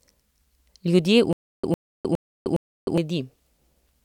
Ljudje redi.